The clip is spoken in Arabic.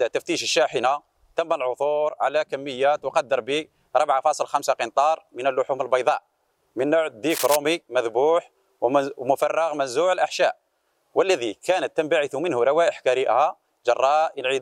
تفتيش الشاحنة تم العثور على كمية تقدر ب 4.5 قنطار من اللحوم البيضاء من نوع ديك رومي مذبوح ومفرغ منزوع الأحشاء والذي كانت تنبعث منه روائح كريهة جراء انعدام